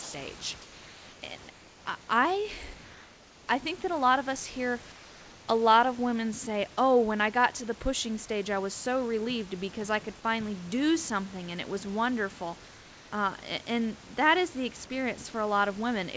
stage? And I I think that a lot of us here a lot of women say, Oh, when I got to the pushing stage, I was so relieved because I could finally do something and it was wonderful. Uh, and that is the experience for a lot of women.